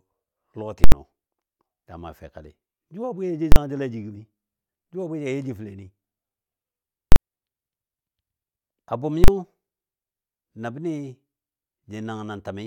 lɔtintɔ ja maa fekalɨ, jʊ a bwɨ ja yaji ja jou jangajəl a ji gəmi, jʊ a bwɨ ja yaji fələni. A bʊm nyo nəbni ja nəngno təmi